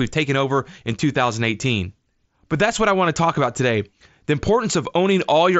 we've taken over in 2018. But that's what I want to talk about today the importance of owning all your